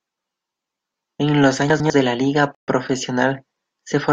En los años de la Liga Profesional se